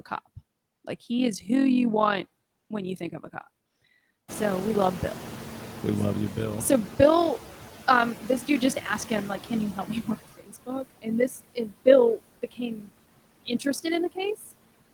cop. Like he is who you want when you think of a cop. So we love Bill. We love you, Bill. So Bill, um, this dude just asked him like, "Can you help me work Facebook?" And this and Bill became interested in the case. Um,